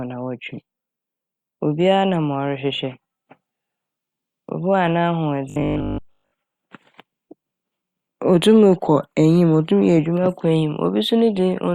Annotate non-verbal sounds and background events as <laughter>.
wɔ naawɔtwe m'. Obia na ma ɔrehwehwɛ. Obi wɔ hɔ a n'ahoɔdzen no <noise> otum kɔ enyim otum yɛ edwuma kɔ enyim. Obi so ne de